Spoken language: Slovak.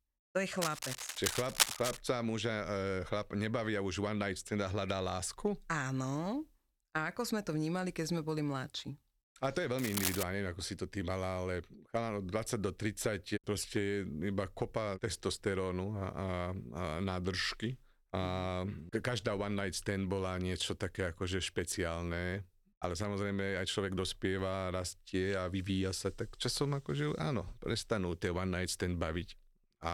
to je chlapec. Čiže chlap, chlapca, muža, e, chlap, nebavia už one night stand a hľadá lásku? Áno. A ako sme to vnímali, keď sme boli mladší? A to je veľmi individuálne, ako si to ty mala, ale chalán od 20 do 30 proste iba kopa testosterónu a, a, a nádržky. A každá one night stand bola niečo také akože špeciálne ale samozrejme aj človek dospieva, rastie a vyvíja sa, tak časom akože áno, prestanú tie one night stand baviť a